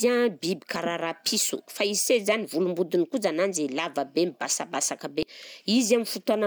a biby karaha rapiso, fa ise zany volom-bodiny kojananjy lava be mibasabasaka be, izy a amin'ny fotoana